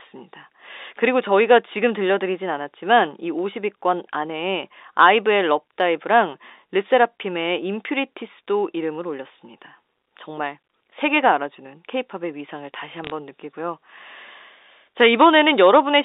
왔습니다. 그리고 저희가 지금 들려드리진 않았지만 이 50위권 안에 아이브의 럽다이브랑 르세라핌의 인퓨리티스도 이름을 올렸습니다. 정말 세계가 알아주는 케이팝의 위상을 다시 한번 느끼고요. 자, 이번에는 여러분의